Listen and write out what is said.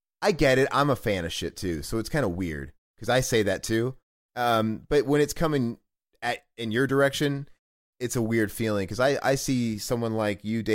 I get it. I'm a fan of shit too, so it's kind of weird because I say that too. Um, but when it's coming at in your direction, it's a weird feeling because I I see someone like you,